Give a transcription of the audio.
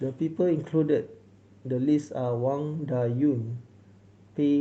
the people included in the list are Wang Dayuan Phay